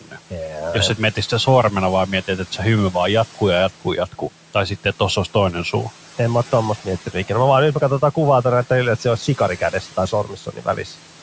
Yeah. Jos et mieti sitä sormena, vaan mietit, että se hymy vaan jatkuu ja jatkuu ja jatkuu. Tai sitten, että tossa olisi toinen suu en mä ole tuommoista miettinyt ikinä. Mä vaan nyt me katsotaan kuvaa tuonne, että se on sikari kädessä tai sormissa niin välissä.